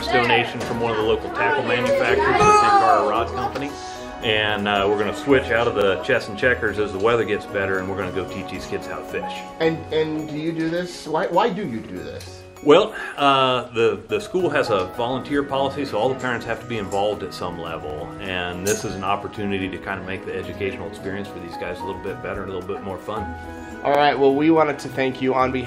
donation from one of the local tackle manufacturers, the Tenkara Rod Company. And uh, we're going to switch out of the chess and checkers as the weather gets better, and we're going to go teach these kids how to fish. And and do you do this? Why, why do you do this? Well, uh, the, the school has a volunteer policy, so all the parents have to be involved at some level. And this is an opportunity to kind of make the educational experience for these guys a little bit better, and a little bit more fun. All right, well, we wanted to thank you on